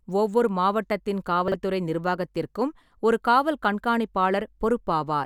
ஒவ்வொரு மாவட்டத்தின் காவல்துறை நிர்வாகத்திற்கும் ஒரு காவல் கண்காணிப்பாளர் பொறுப்பாவார்.